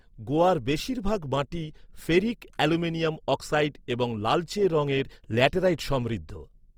গোয়ার বেশিরভাগ মাটি ফেরিক অ্যালুমিনিয়াম অক্সাইড এবং লালচে রঙের ল্যাটেরাইট সমৃদ্ধ।